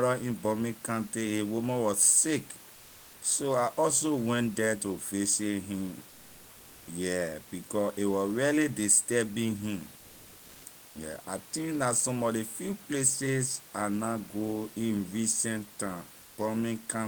in bomi county his woman was sick so I also went the to visit he yeah because a was really disturbing he yeah I think la some mor ley few places I na go in recent time bomi